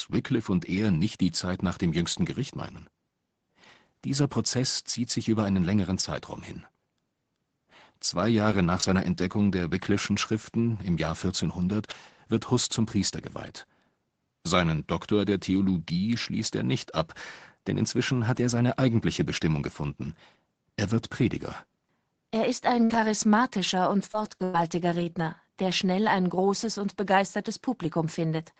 Wycliffe und er nicht die Zeit nach dem jüngsten Gericht meinen. Dieser Prozess zieht sich über einen längeren Zeitraum hin. Zwei Jahre nach seiner Entdeckung der Wycliffeschen Schriften im Jahr 1400 wird Hus zum Priester geweiht. Seinen Doktor der Theologie schließt er nicht ab, denn inzwischen hat er seine eigentliche Bestimmung gefunden. Er wird Prediger. Er ist ein charismatischer und wortgewaltiger Redner der schnell ein großes und begeistertes Publikum findet.